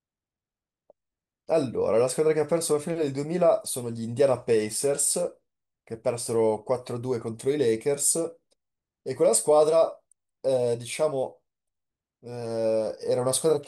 Allora, la squadra che ha perso la finale del 2000 sono gli Indiana Pacers, che persero 4-2 contro i Lakers, e quella squadra, eh, diciamo Eh, era una squadra